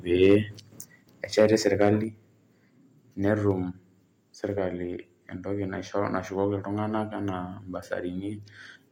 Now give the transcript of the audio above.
pee esheti sirkali, netum sirkali entoki nashukoki iltung'anak enaa basarini,